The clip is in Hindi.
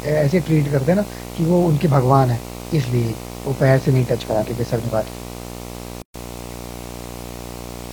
ऐसे ट्रीट करते हैं ना कि वो उनके भगवान है इसलिए वो पैर से नहीं टच कराते जैसे आपने बात की